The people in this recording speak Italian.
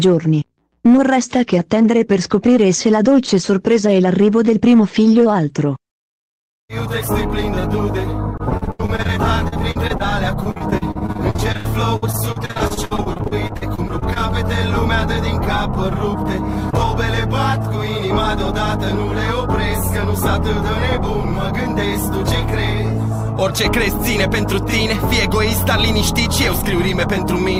giorni. Non resta che attendere per scoprire se la dolce sorpresa è l'arrivo del primo figlio o altro. Iudex ti blinda dude, tu mere tarde prindre dalle acculte, Încerc flow-uri, sute la show-uri Uite cum rup capete, lumea de din cap rupte Tobele bat cu inima deodată Nu le opresc, că nu s atât de nebun Mă gândesc, tu ce crezi? Orice crezi ține pentru tine Fii egoist, dar liniștit și eu scriu rime pentru mine